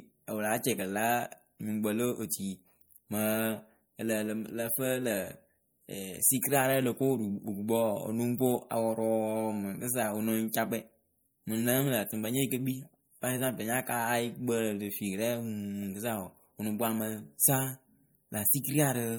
ya wɨla cɛkɛlɛ lǒ nyuŋkpǝ lǎ tui mɨŋ ǝ lǝǝ ǝ lǝ fɨ lǝ sikɩra rɛ o loko wukukpǝ wɔɔ wɨ lɨŋ poŋ apɔrʊ wʊ mɨŋkɨsa wɨ nɨŋ camkpɛ Mɨŋ nǝ mɨ lǝtɨŋbǝ nyekekpi parɛkɨsaŋpɨlǝ nyaka ahɩ gukpǝ rɨ mɨŋkɨsa wɔɔ wɨlɨŋ poŋ a mɨ zaŋ lä sɩkɩria rɨ